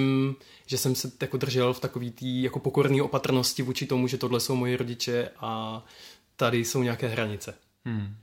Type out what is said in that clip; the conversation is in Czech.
jsem, že jsem se jako držel v takový tý jako pokorné opatrnosti vůči tomu, že tohle jsou moji rodiče a tady jsou nějaké hranice. Mm.